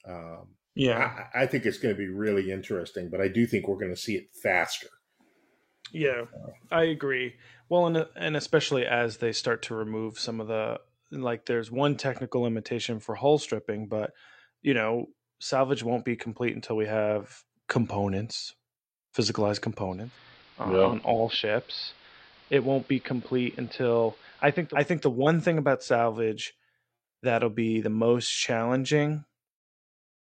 um, yeah, I, I, think it's going to be really interesting, but I do think we're going to see it faster. Yeah, I agree. Well, and and especially as they start to remove some of the like there's one technical limitation for hull stripping, but you know, salvage won't be complete until we have components, physicalized components uh, yeah. on all ships. It won't be complete until I think the one thing about salvage that'll be the most challenging